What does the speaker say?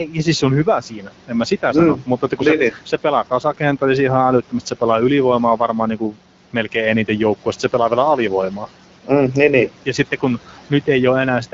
ja siis se on hyvä siinä, en mä sitä sano, mm, mutta kun niin, se, niin. se pelaa tasakentällä niin ihan älyttömästi, se pelaa ylivoimaa varmaan niin kuin melkein eniten joukkoa, sitten se pelaa vielä alivoimaa. Mm, niin, niin. Ja, ja sitten kun nyt ei ole enää sitä